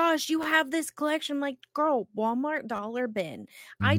gosh, you have this collection!" I'm like, girl, Walmart dollar bin. Mm-hmm. I